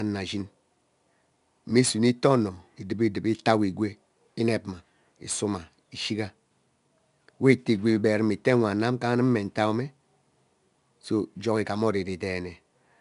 ano ashin mma isune itaa oono edube edube ita awo itawo egwee inepma isuma ishigha wo itaa egwee igbere mma wan mma aun ike anun mme atawo so jog igham oriri de ene